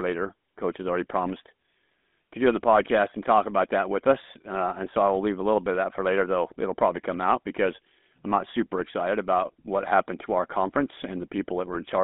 later. Coach has already promised to get on the podcast and talk about that with us. Uh, and so, I will leave a little bit of that for later, though it'll probably come out because I'm not super excited about what happened to our conference and the people that were in charge